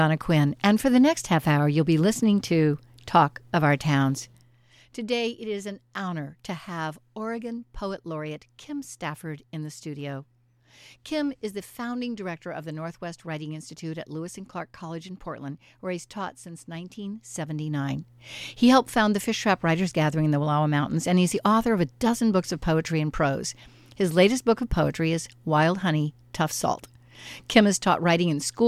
Donna Quinn, and for the next half hour, you'll be listening to Talk of Our Towns. Today, it is an honor to have Oregon Poet Laureate Kim Stafford in the studio. Kim is the founding director of the Northwest Writing Institute at Lewis and Clark College in Portland, where he's taught since 1979. He helped found the Fishtrap Writers Gathering in the Wallowa Mountains, and he's the author of a dozen books of poetry and prose. His latest book of poetry is Wild Honey, Tough Salt. Kim has taught writing in